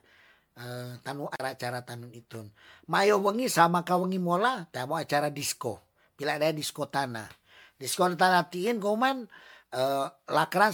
tanu acara acara tanu itun. Mayo wengi samaka wengi mola teamo acara disko, tila rean disko tanah, disko tanah tiin goman lakeran